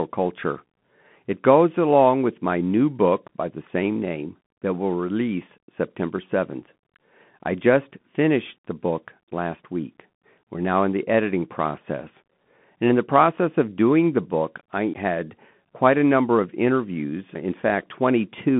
Culture. It goes along with my new book by the same name that will release September 7th. I just finished the book last week. We're now in the editing process. And in the process of doing the book, I had quite a number of interviews, in fact, 22